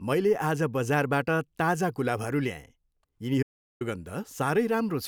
मैले आज बजारबाट ताजा गुलाबहरू ल्याएँ। यिनीहरूको सुगन्ध साह्रै राम्रो